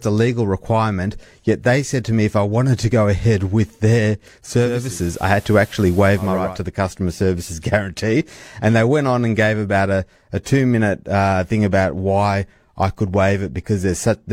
a legal requirement, yet they said to me if I wanted to go ahead with their services, I had to actually waive my right to the customer services guarantee. And they went on and gave about a, a two minute uh, thing about why I could waive it because they're, such,